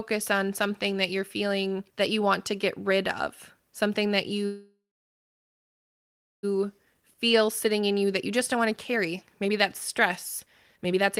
focus on something that you're feeling that you want to get rid of, something that you feel sitting in you that you just don't want to carry. Maybe that's stress. Maybe that's